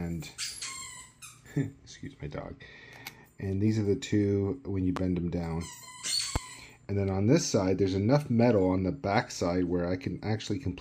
excuse my dog. And these are the two when you bend them down. And then on this side, there's enough metal on the back side where I can actually complete